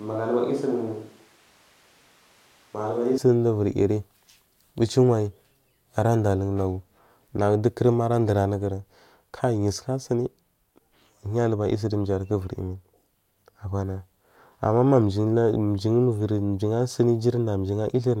yusu magulaga yisu b mbichiwanyi aradalgu uwanyi nagudukurum ma kai yusukasini yaliga yisu mduyaku abana ama mamji mjiviri mjugu asuni ijarfda mjigu sunida